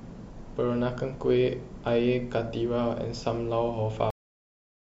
Peranakan Kueh Air Karthira and Sam Lau Hor Fun